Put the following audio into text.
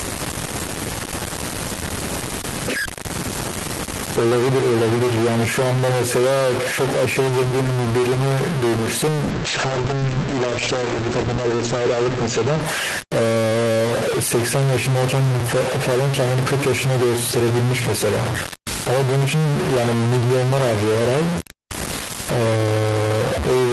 Olabilir, olabilir. Yani şu anda mesela çok aşırı zengin birini duymuştum. Her gün ilaçlar, vitaminler vesaire alıp mesela eee, 80 yaşındayken fa- falan kendini 40 yaşında gösterebilmiş mesela. Ama bunun için yani milyonlar harcıyor her ay. Eee, o yüzden